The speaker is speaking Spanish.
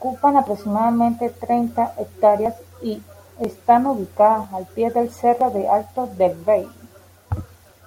Ocupan aproximadamente treinta hectáreas y están ubicadas al pie del cerro Alto del Rey.